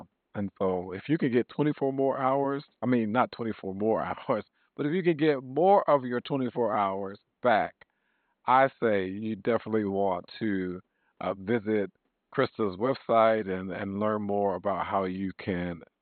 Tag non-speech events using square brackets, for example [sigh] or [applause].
And so if you can get 24 more hours, I mean, not 24 more [laughs] hours, but if you can get more of your 24 hours back, I say you definitely want to uh, visit Crista's website and, and learn more about how you can